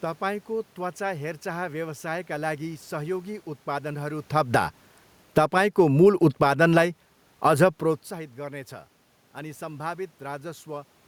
तपाईँको त्वचा हेरचाह व्यवसायका लागि सहयोगी उत्पादनहरू थप्दा तपाईँको मूल उत्पादनलाई अझ प्रोत्साहित गर्नेछ अनि सम्भावित राजस्व